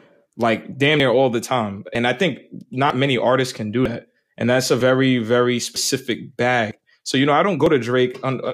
like damn near all the time. And I think not many artists can do that. And that's a very very specific bag. So you know, I don't go to Drake un-